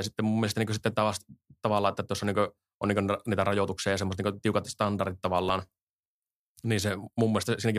sitten mun mielestä niin sitten tavallaan, että tuossa on, niin on niin niitä rajoituksia ja semmoista niin tiukat standardit tavallaan, niin se mun mielestä siinäkin